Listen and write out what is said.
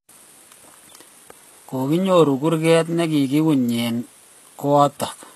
kokinyor kurget ne kiunye eng kot notok